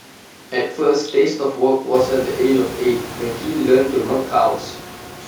his first taste of work was at the age of eight when he learned to milk cows